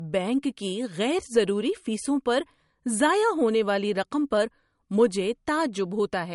Bank کی غیر ضروری فیسوں پر ضائع ہونے والی رقم پر مجھے تعجب ہوتا ہے۔